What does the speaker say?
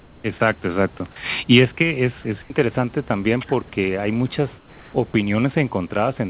Exacto, exacto. Y es que es, interesante también porque hay muchas opiniones encontradas en